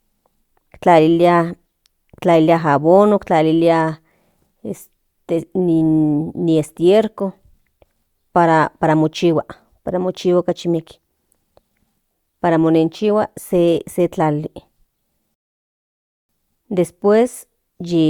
klalilia klalilia abono klalilia este nin estierco para mochihgua para mochiwa cachi miek para monen chigua se klali después yi